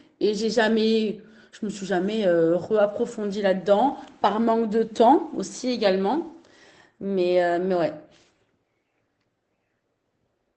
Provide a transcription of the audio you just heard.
et j'ai jamais, je me suis jamais euh, reapprofondie là-dedans par manque de temps aussi également. Mais, euh, mais ouais.